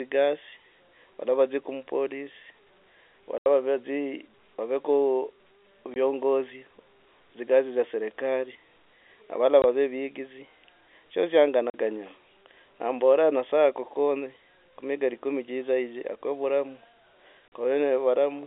gasi, vadziku mupolisi, valala vadzi vaveko viongozi dzi gasi dzya serekali, avalala vave vigidzi sho sya nganakanya. A mboraa nyasaye akukonye ku mihiga likumi chidza hichi, akwe varamu kuve varamu.